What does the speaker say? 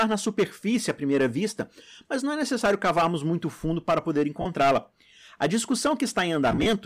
na superfície à primeira vista, mas não é necessário cavarmos muito fundo para poder encontrá-la. A discussão que está em andamento